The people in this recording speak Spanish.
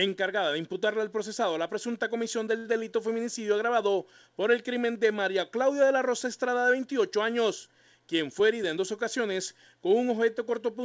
encargada de imputarle al procesado la presunta comisión del delito feminicidio agravado por el crimen de María Claudia de la Rosa Estrada de 28 años, quien fue herida en dos ocasiones con un objeto cortopunzante